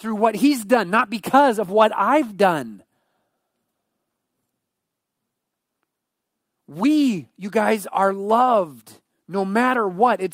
through what He's done, not because of what I've done. We, you guys, are loved no matter what. It's